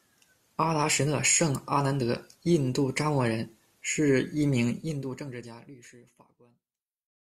阿达什讷·盛·阿南德，印度查谟人，是一名印度政治家、律师、法官。